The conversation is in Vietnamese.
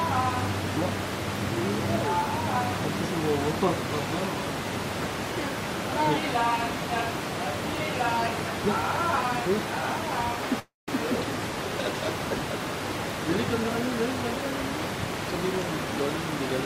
Dili ka na ano, dali ka na. Sabi mo, doon, hindi ganun